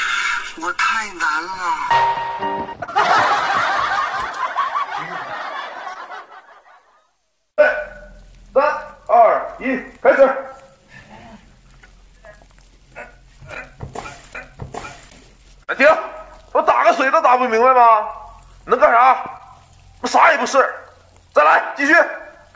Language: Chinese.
太难了！三二一，开始！停！我打个水都打不明白吗？能干啥？我啥也不是。再来，继续，